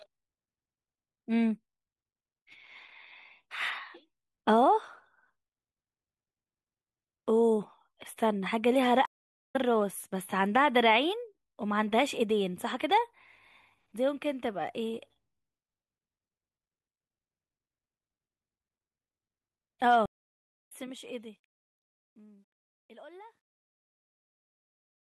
امم اه اوه استنى حاجة ليها رقبة غير راس بس عندها دراعين وما عندهاش ايدين صح كده دي ممكن تبقى ايه اه بس مش ايدين امم القلة